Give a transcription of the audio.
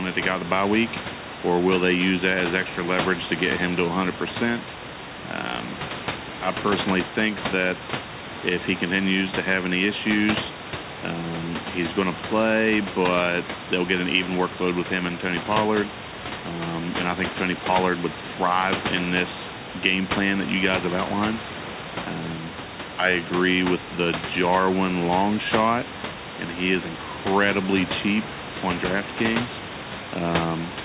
that they got the bye week, or will they use that as extra leverage to get him to 100%? Um, I personally think that if he continues to have any issues, um, he's going to play, but they'll get an even workload with him and Tony Pollard. Um, and I think Tony Pollard would thrive in this game plan that you guys have outlined. Um, I agree with the Jarwin long shot, and he is incredibly cheap on DraftKings. Um,